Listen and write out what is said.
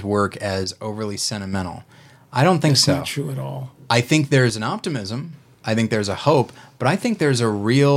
work as overly sentimental. I don't think That's so. Not true at all. I think there's an optimism. I think there's a hope, but I think there's a real